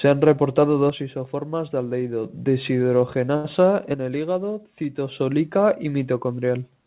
han reportado dos isoformas de aldehído deshidrogenasa en el hígado: Citosólica y Mitocondrial.